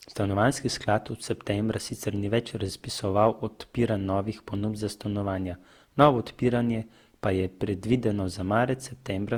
Stanovanjski sklad od septembra sicer ni več razpisoval odpiranj novih ponudb za stanovanja, novo odpiranje pa je predvideno za marec in september